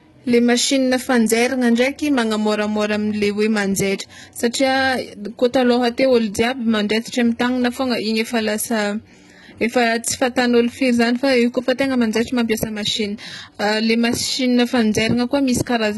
Le machine fanjairana ndraiky magnamôramôra le hoe manjetra satria koa talôha teo olo jiaby manjaitry amy tagnana fogna igny efa lasa efa tsy fatan'olo firy zany fa i kôfa tegna manjaitra mampiasa machine, le machine fanjairana koa misy karazany